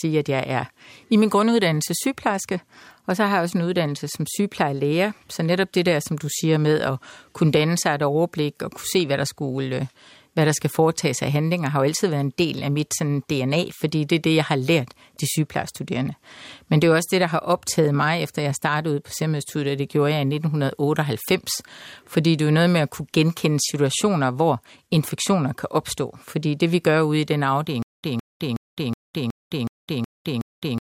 sige, at jeg er i min grunduddannelse sygeplejerske, og så har jeg også en uddannelse som sygeplejelæger. Så netop det der, som du siger med at kunne danne sig et overblik og kunne se, hvad der skulle øh, hvad der skal foretages af handlinger, har jo altid været en del af mit sådan, DNA, fordi det er det, jeg har lært de sygeplejestuderende. Men det er også det, der har optaget mig, efter jeg startede ud på Semmelstudiet, og det gjorde jeg i 1998, fordi det er noget med at kunne genkende situationer, hvor infektioner kan opstå. Fordi det, vi gør ude i den afdeling,